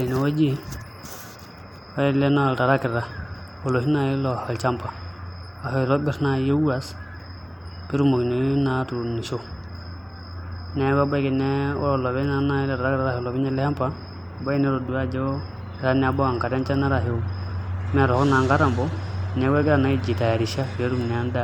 tenewueji, ore ele naa oltarakita oloshi naai oturr olchamba oloitobirr naai ewuass pee etumokini naa atuunisho neeku kebaiki naa ore olopeny naai ele tarakita ashu olopeny ele shamba ebaiki netaduaa ajo etaa naa ebau enkata enchan arashu meetorrok naa nkatambo neeku egira naa aijitayarisha pee etum naa endaa